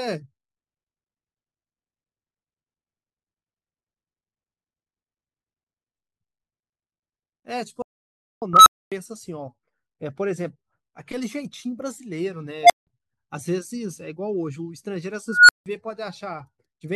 É, tipo ou penso assim, ó. É, por exemplo, aquele jeitinho brasileiro, né? Às vezes é igual hoje, o estrangeiro às ver, pode achar. De vez